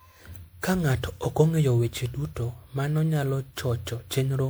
Ka ng'ato ok ong'eyo weche duto, mano nyalo chocho chenro